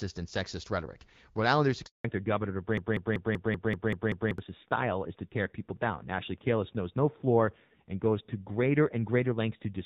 and sexist rhetoric. Rhode Islanders expect their governor to bring Kalus's style is to tear people down. Ashley Kalus knows no floor and goes to greater and greater lengths to